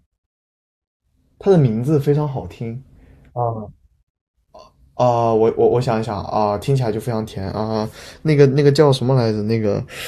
它的名字非常好听啊，啊、我我我想一想啊、听起来就非常甜啊、那个那个叫什么来着？那个